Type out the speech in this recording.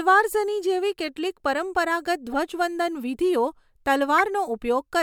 તલવારઝની જેવી કેટલીક પરંપરાગત ધ્વજવંદન વિધિઓ તલવારનો ઉપયોગ